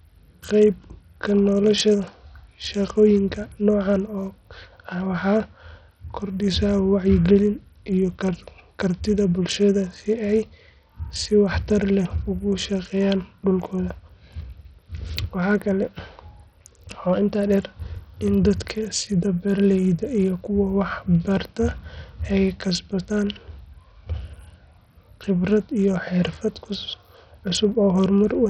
Qayb ka noqoshada shaqooyinka noocan ah waxay kordhisaa wacyiga iyo kartida bulshada si ay si waxtar leh ugu shaqeeyaan dhulkooda. Waxaa intaa dheer in dadka sida beeraleyda iyo kuwa wax barta ay kasbadaan khibrad iyo xirfado cusub.